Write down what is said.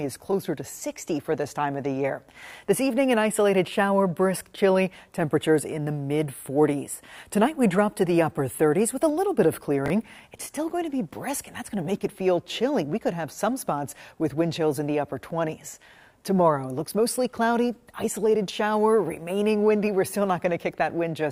is closer to 60 for this time of the year. This evening, an isolated shower, brisk, chilly, temperatures in the mid 40s. Tonight, we drop to the upper 30s with a little bit of clearing. It's still going to be brisk risk, and that's going to make it feel chilly. We could have some spots with wind chills in the upper 20s. Tomorrow looks mostly cloudy, isolated shower, remaining windy. We're still not going to kick that wind just